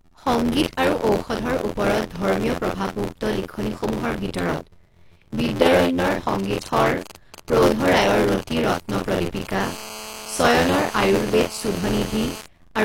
সংগীত আৰু ঔষধৰ ওপৰত ধৰ্মীয় প্ৰভাৱমুক্ত লিখনিসমূহৰ ভিতৰত বিদ্যাৰণ্যৰ সঙ্গীতশৰ, প্ৰৌধ ৰায়ৰ ৰতিৰত্ন প্ৰদীপিকা, চয়নৰ আয়ুৰ্বেদ সুধনিধি